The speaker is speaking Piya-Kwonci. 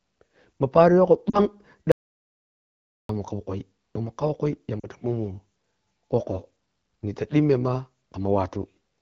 ma paro yhigho ɓang shanmun khaukhuri mamun khau khui yamba ta mumun kwokwo ni ta shummema khamma watu